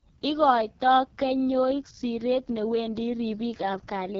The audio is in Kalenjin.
Ikoitoi kanyoik siret newendi ribik ab kaliet.